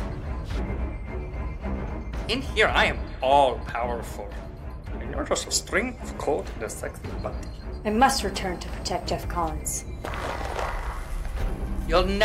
In here, I am all powerful. And you're just a string of code, and a sexy I must return to protect Jeff Collins. You'll